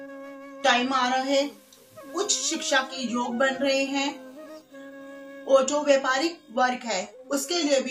time आ रहा है उच्च शिक्षा के योग बन रहे हैं और जो व्यापारिक वर्ग है उसके लिए भी